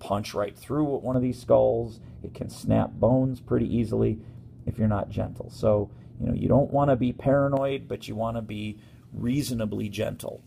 punch right through one of these skulls. It can snap bones pretty easily if you're not gentle. So, you know, you don't want to be paranoid, but you want to be reasonably gentle